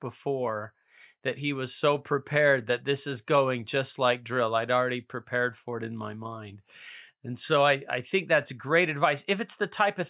before that he was so prepared that this is going just like drill. I'd already prepared for it in my mind. And so I, I think that's great advice. If it's the type of